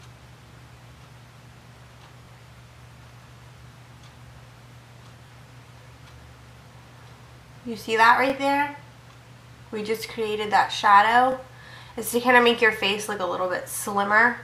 You see that right there? we just created that shadow is to kind of make your face look a little bit slimmer,